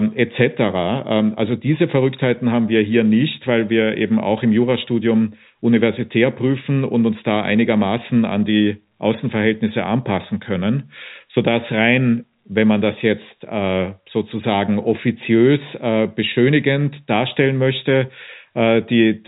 etc. Ähm, also diese Verrücktheiten haben wir hier nicht, weil wir eben auch im Jurastudium universitär prüfen und uns da einigermaßen an die Außenverhältnisse anpassen können, sodass rein wenn man das jetzt äh, sozusagen offiziös äh, beschönigend darstellen möchte, äh, die,